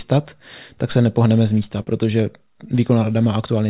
chystat, tak se nepohneme z místa, protože výkonná rada má aktuálně